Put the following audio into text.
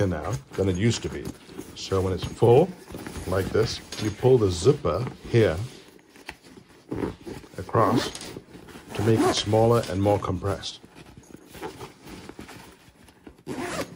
now than it used to be. So when it's full, like this, you pull the zipper here across to make it smaller and more compressed.